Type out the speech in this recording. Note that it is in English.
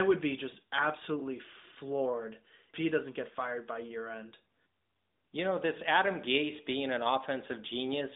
would be just absolutely floored if he doesn't get fired by year end. You know, this Adam Gase being an offensive genius